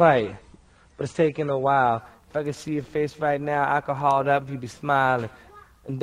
invite, but it's taking a while. If I could see your face right now, I could hold up, you'd be smiling and